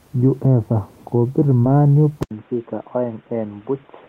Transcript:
UEFA: Kobiir Man U Benfica oeng' en buuch.